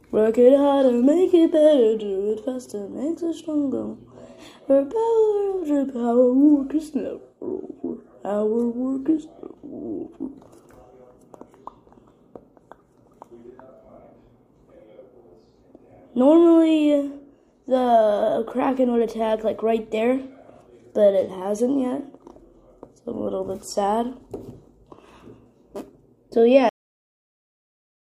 Work it harder, make it better, do it faster, makes it stronger. Our work is never over. Our work is never over. Normally, the Kraken would attack like right there, but it hasn't yet. It's a little bit sad. So yeah,